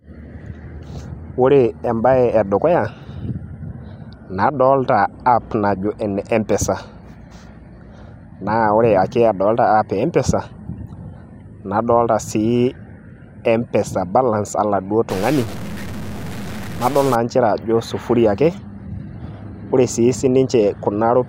ore ebae edukuya nadoolta a app najo ene mpesa, nadoolta sii mpesa balance oladuo tungani, nadol naa nchere sufuri ake. ore siii ninche kuna